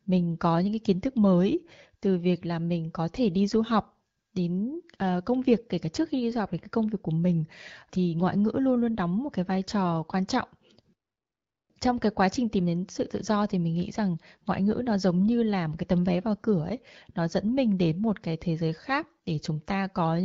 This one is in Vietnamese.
mình có những cái kiến thức mới từ việc là mình có thể đi du học đến uh, công việc kể cả trước khi đi du học đến cái công việc của mình thì ngoại ngữ luôn luôn đóng một cái vai trò quan trọng trong cái quá trình tìm đến sự tự do thì mình nghĩ rằng ngoại ngữ nó giống như là một cái tấm vé vào cửa ấy nó dẫn mình đến một cái thế giới khác để chúng ta có